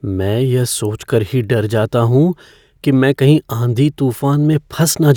मैं यह सोच कर ही डर जाता हूँ कि मैं कहीं आंधी तूफ़ान में फँस न